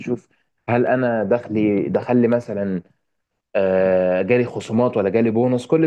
تشوف هل انا دخلي دخل لي مثلا آه، جالي خصومات ولا جالي بونص كل